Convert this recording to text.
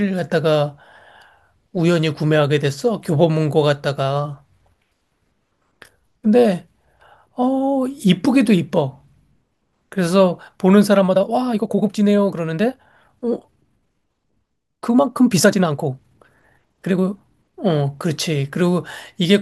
갖다가 우연히 구매하게 됐어. 교보문고 갔다가. 근데 어, 이쁘기도 이뻐. 그래서 보는 사람마다 와, 이거 고급지네요. 그러는데 어, 그만큼 비싸지는 않고 그리고 어, 그렇지. 그리고 이게